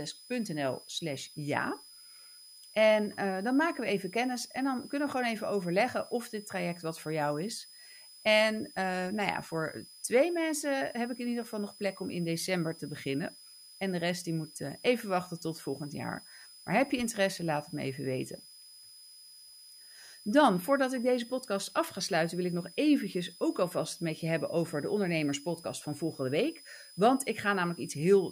slash ja. En eh, dan maken we even kennis en dan kunnen we gewoon even overleggen of dit traject wat voor jou is. En eh, nou ja, voor twee mensen heb ik in ieder geval nog plek om in december te beginnen. En de rest die moet eh, even wachten tot volgend jaar. Maar heb je interesse, laat het me even weten. Dan, voordat ik deze podcast af ga sluiten, wil ik nog eventjes ook alvast met je hebben over de ondernemerspodcast van volgende week. Want ik ga namelijk iets heel